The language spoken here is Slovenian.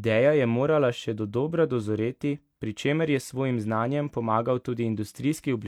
Ideja je morala še dodobra dozoreti, pri čemer je s svojim znanjem pomagal tudi industrijski